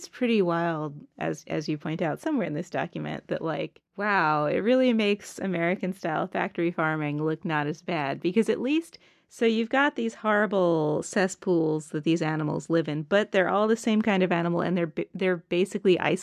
pretty wild as as you point out somewhere in this document that like wow, it really makes American style factory farming look not as bad because at least so you've got these horrible cesspools that these animals live in, but they're all the same kind of animal, and they're they're basically